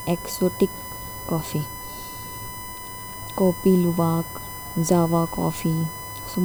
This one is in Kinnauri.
exotic coffee kopi luwak, Java coffee,